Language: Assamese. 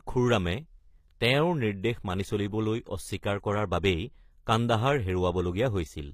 খুৰ্ৰামে তেওঁৰ নিৰ্দেশ মানি চলিবলৈ অস্বীকাৰ কৰাৰ বাবেই কান্দাহাৰ হেৰুৱাবলগীয়া হৈছিল।